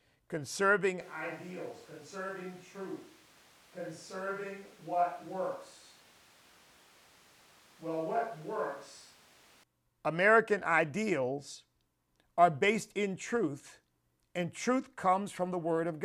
Conserving ideals, conserving truth, conserving what works. Well, what works, American ideals, are based in truth, and truth comes from the Word of